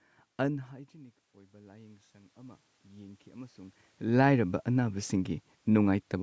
ꯑꯟꯍꯥꯢꯖꯅꯤꯛ ꯑꯣꯢꯕ ꯂꯥꯢꯌꯦꯡꯁꯪ ꯑꯃ ꯌꯦꯡꯈꯤ ꯑꯃꯁꯨꯡ ꯂꯥꯏꯔꯕ ꯑꯅꯥꯕꯁꯤꯡꯒꯤ ꯅꯨꯡꯉꯥꯢꯇꯕ